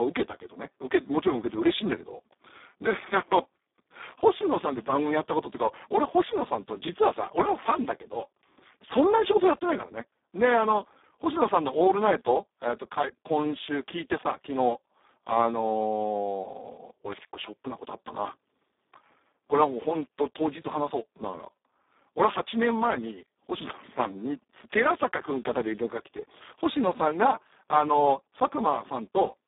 あ、受けたけどね。受け、もちろん受けて嬉しいんだけど。で、あの、星野さんで番組やったことってか、俺星野さんと実はさ、俺はファンだけど、そんなに仕事やってないからね。で、あの、星野さんのオールナイト、えっ、ー、と、今週聞いてさ、昨日、あのー、俺結構ショックなことあったな。これはもうほんと当日話そう。だから、俺は8年前に、星野さんに、寺坂くんから連絡が来て、星野さんが、あの、佐久間さんと、